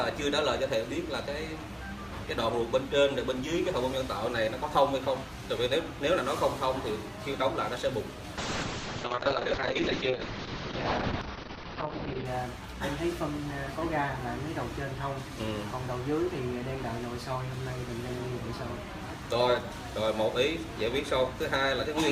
chưa trả lời cho thầy biết là cái cái đoạn ruột bên trên rồi bên dưới cái hậu môn nhân tạo này nó có thông hay không tại vì nếu nếu là nó không thông thì khi đóng lại nó sẽ bụng rồi trả lời được hai ý này chưa dạ thông thì à, em thấy phân à, có ga là cái đầu trên thông ừ. còn đầu dưới thì đang đợi nội soi hôm nay mình đang đi nội soi rồi rồi một ý giải quyết sau thứ hai là cái nguyên